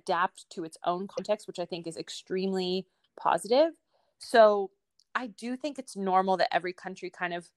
adapt to its own context, which I think is extremely positive. So I do think it's normal that every country kind of,